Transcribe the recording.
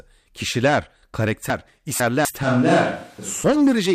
kişiler, karakterler, istemler son derece